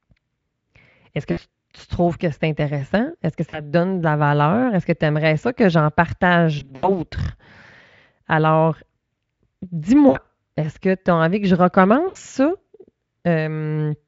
est-ce que tu, trouves que c'est intéressant? Est-ce que ça te donne de la valeur? Est-ce que tu aimerais ça que j'en partage d'autres? Alors, dis-moi, est-ce que tu as envie que je recommence ça? Euh,